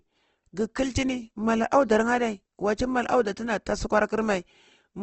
gi kikini mai audamye adai waci mal auda tinatha sukwar kirmai